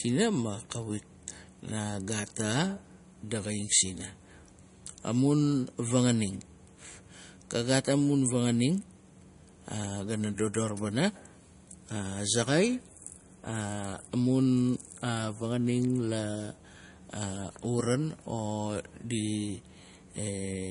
sina ma kawit na gaat a daxaing sina. Amun vanganing. Ka gaat amun fanganing gana dodor wana. azaxai. amun fanganing la uran o di